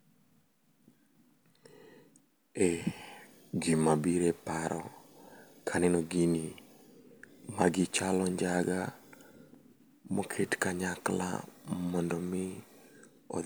E, gima biro e paro ka aneno gini, magi chalo njaga ma oket kanyakla mondo omi